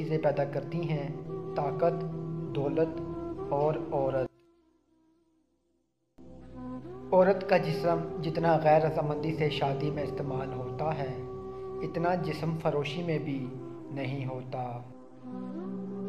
चीज़ें पैदा करती हैं ताकत दौलत और औरत औरत का जिसम जितना गैर रजामंदी से शादी में इस्तेमाल होता है इतना जिसम फरोशी में भी नहीं होता